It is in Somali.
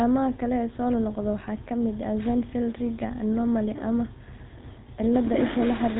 Astaamaha kale ee soo noqnoqda waxaa ka mid ah: Axenfeld Rieger anomaly ama cillad isha la xiriirta